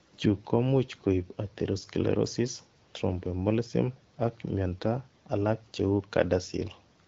Chu komuch koiib atherosclerosis, thromboembolism ak myenta alak cheu CADASIL.